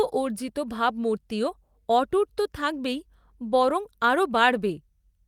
অর্জিত ভাবমূর্তিও, অটুট তো থাকবেই, বরং, আরও বাড়বে